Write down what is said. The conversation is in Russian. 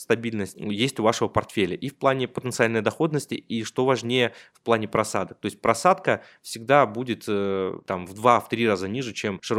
стабильность есть у вашего портфеля и в плане потенциальной доходности, и, что важнее, в плане просадок. То есть просадка всегда будет э, там в 2-3 раза ниже, чем широкий